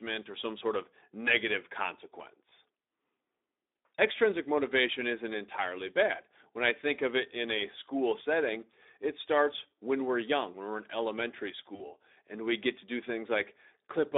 or some sort of negative consequence. Extrinsic motivation isn't entirely bad. When I think of it in a school setting, it starts when we're young, when we're in elementary school, and we get to do things like clip